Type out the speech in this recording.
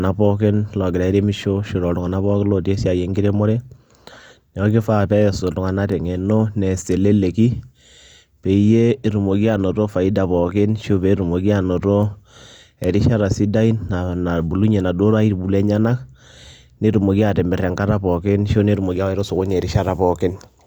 pookin ogira aremisho ashu lotii esiai enkiremore, neaku kifaa peas ltunganak tengeno neas teleleki peyie etumoki anoto faida pookin ashu petumoki ainoto erishata sidai nabulunye naduo aitubulu enyenak nitukoki atimir enkata pooki ashu etumoki awaita osokoni .